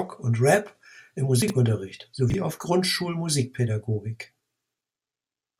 Rock und Rap im Musikunterricht sowie auf Grundschul-Musikpädagogik.